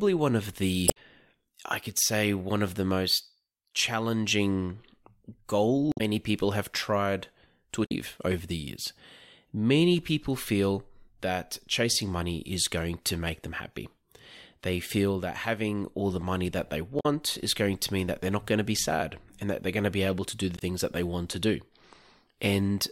one of the, I could say, one of the most challenging goals many people have tried to achieve over the years. Many people feel that chasing money is going to make them happy. They feel that having all the money that they want is going to mean that they're not going to be sad and that they're going to be able to do the things that they want to do. And